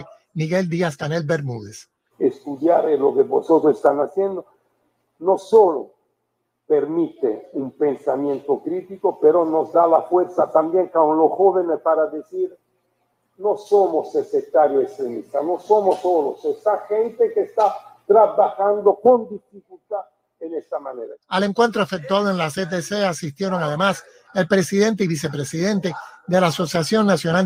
Miguel Díaz Canel Bermúdez. Estudiar lo que vosotros están haciendo, no solo permite un pensamiento crítico, pero nos da la fuerza también con los jóvenes para decir, no somos sectarios extremistas, no somos solos, esa gente que está trabajando con dificultad en esta manera. Al encuentro efectuado en la CTC asistieron además el presidente y vicepresidente de la Asociación Nacional